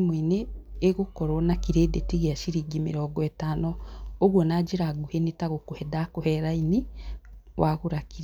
thimũ-inĩ ĩgokorwo na credit ya mĩrongo ĩtano, ũguo na njĩra nguhĩ nĩ ta gũkuhe nadakũhe laini wagũra